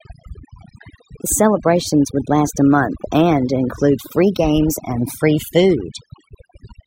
The celebrations would last a month and include free games and free food.